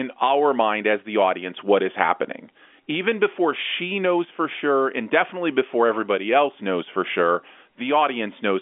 in our mind as the audience what is happening. Even before she knows for sure, and definitely before everybody else knows for sure, the audience knows